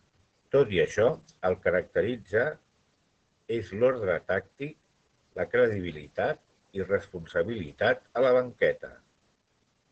Tot i això, el caracteritza és l'ordre tàctic, la credibilitat i responsabilitat a la banqueta.